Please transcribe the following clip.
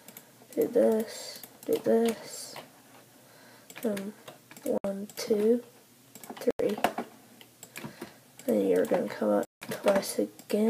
Do this, do this. Hmm, one, two, three. Then you're going to come up twice again.